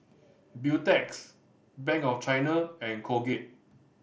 Beautex Bank of China and Colgate